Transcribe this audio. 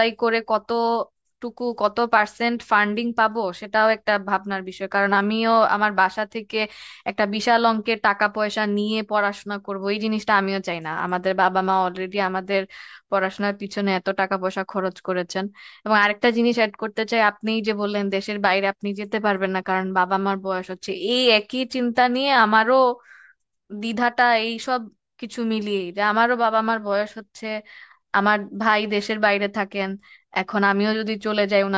করে কতটুকু কত পার্সেন্ট ফান্ডিং পাবো সেটাও একটা ভাবনার বিষয় কারণ আমিও আমার বাসা থেকে একটা বিশাল অঙ্কের টাকা পয়সা নিয়ে পড়াশোনা করব এই জিনিসটা আমিও চাই না আমাদের বাবা মা অলরেডি আমাদের পড়াশোনার পিছনে এত টাকা পয়সা খরচ করেছেন এবং আরেকটা জিনিস অ্যাড করতে চাই আপনিই যে বললেন দেশের বাইরে আপনি যেতে পারবেন না কারণ বাবা মার বয়স হচ্ছে এই একই চিন্তা নিয়ে আমারও দ্বিধাটা এই সব কিছু মিলিয়ে যে আমারও বাবা মার বয়স হচ্ছে আমার ভাই দেশের বাইরে থাকেন এখন আমিও যদি চলে যাই